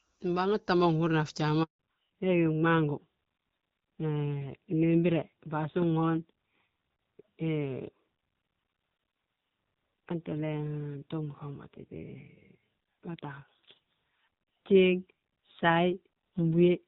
Mbaaŋan ta ma nhúrni a fjaa ma, gmaangu, hee glimbire, waasin ŋoon, hee hentele ftuug ma bjéeŋ, bsaaye, bwúwe,